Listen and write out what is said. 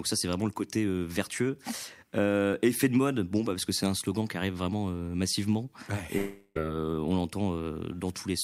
Donc ça c'est vraiment le côté vertueux. effet de mode, bon bah, parce que c'est un slogan qui arrive vraiment massivement et on l'entend dans tous les